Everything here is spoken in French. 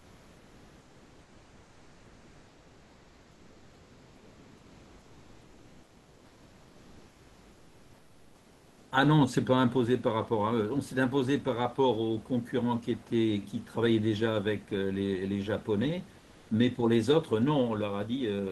Ah non, c'est pas imposé par rapport à eux. On s'est imposé par rapport aux concurrents qui étaient, qui travaillaient déjà avec euh, les, les Japonais. Mais pour les autres, non, on leur a dit, euh,